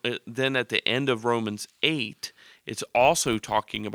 eh, then at the end of Romans 8, it's also talking about